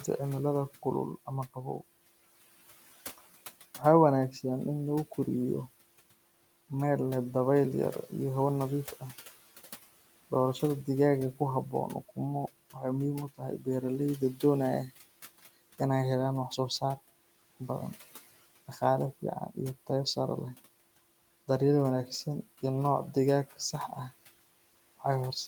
cimilada kulul ama qabow. Waxaa wanaagsan in lagu koriyo meel leh dabayl yar iyo hawo nadiif ah. Doorashada digaagga ku habboon ukumo waxay muhiim u tahay beeraleyda doonaya in ay helaan wax soo saar badan, dhaqaale fiican iyo tayo sare. Daryeel wanaagsan iyo nooc digaag sax ah waxay